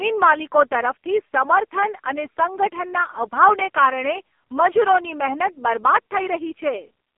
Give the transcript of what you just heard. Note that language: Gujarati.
જમીનમાલિકો તરફથી સમર્થન અને સંગઠનના અભાવને કારણે મજૂરોની મહેનત બરબાદ થઈ રહી છે.